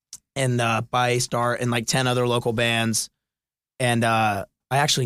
and uh, by Star and like ten other local bands, and uh, I actually